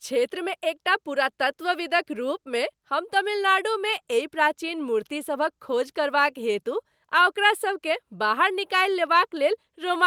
क्षेत्रमे एकटा पुरातत्वविदक रूपमे हम तमिलनाडुमे एहि प्राचीन मूर्तिसभक खोज करबाक हेतु आ ओकरा सबकेँ बाहर निकालि लेबाक लेल